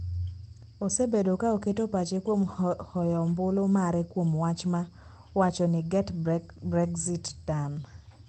osebedo ka oketo pache kuom hoyo ombulu mare kuom wach ma wacho ni 'Get Brexit Done',